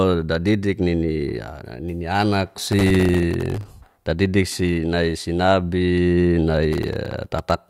dadidik nini a nini anak si, tadidik si i nai sinabi, nai